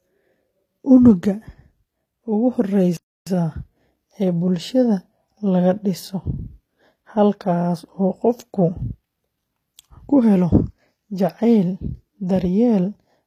unugga ugu horreeya ee bulshada laga dhiso, halkaas oo qofku ku helo jacayl, daryeel,